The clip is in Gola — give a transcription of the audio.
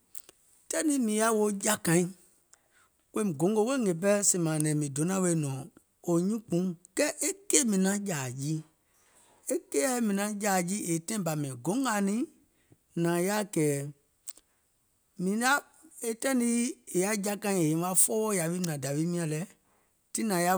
taìŋ nii mìŋ yaȧ wo jɔ̀àkàiŋ, kòòim gòngò weè pɛɛ sèè mȧȧŋ mìŋ donȧŋ weè nɔ̀ŋ wò nyuùnkpùuŋ, kɛɛ e keì mìŋ naŋ jàȧ jii, e keìɛ mìŋ naŋ jȧȧ jii yèè taìŋ bȧ mìŋ gongȧ niŋ nȧŋ yaȧ kɛ̀, e taìŋ nii è yaȧ jɔ̀ȧkȧiŋ è heiŋ wa fɔɔwɔ̀ yȧwi nȧȧŋ dȧwiim nyȧŋ lɛ, tiŋ nȧŋ yaȧ